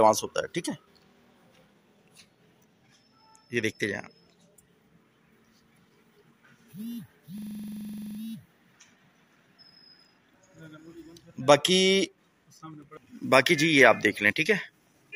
advance होता है ठीक है ये देखते जाए बाकी बाकी जी ये आप देख लें ठीक है